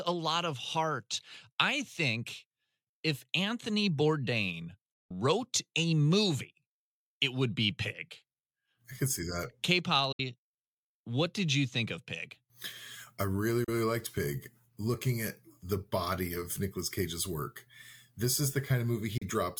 a lot of heart. I think if Anthony Bourdain wrote a movie, it would be Pig. I could see that. K Polly, what did you think of Pig? I really, really liked Pig. Looking at the body of Nicolas Cage's work, this is the kind of movie he drops